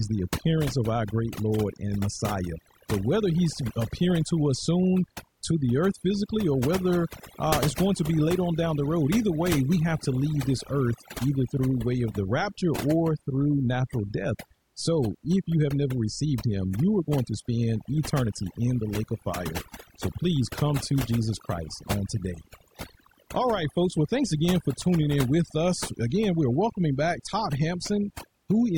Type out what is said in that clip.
the appearance of our great Lord and Messiah. But whether he's appearing to us soon, to the earth physically or whether uh, it's going to be later on down the road. Either way, we have to leave this earth either through way of the rapture or through natural death. So if you have never received him, you are going to spend eternity in the lake of fire. So please come to Jesus Christ on today. All right, folks. Well, thanks again for tuning in with us. Again, we're welcoming back Todd Hampson who is